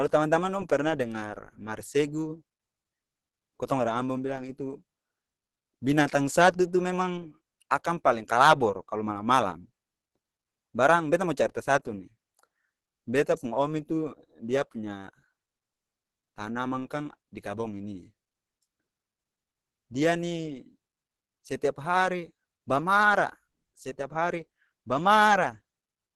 tamang-tamang dong pernah dengar marsegu, kotong orang ambon bilang itu binatang satu tu memang akang paleng kalabor kalo malam-malam. Barang beta mo carita satu ni. Beta pung om itu dia punya tanamang kang di kabong ini. Dia ni setiap hari bamarah,